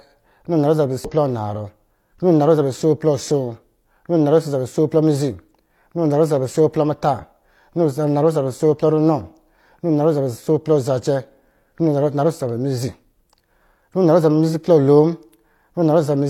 runo narɔ ɔsɔ̄ zabɛ plɔ narɔ, runo narɔ ɔsɔ̄ zabɛ asoo plɔ asoo, runo narɔ ɔsɔ̄ zabɛ asoo plɔ mizi, runo narɔ ɔsɔ̄ zabɛ asoo plɔ mata, runo narɔ ɔsɔ̄ zabɛ asoo plɔ mata, runo narɔ ɔsɔ̄ zabɛ asoo plɔ runɔ, runo narɔ ɔsɔ̄ zabɛ asoo plɔ zacɛ, runo narɔ ɔsɔ̄ zabɛ mizi, runo narɔ ɔ̄sɔ zabɛ mizi plɔ lo, runo narɔ ɔ̄sɔ zabɛ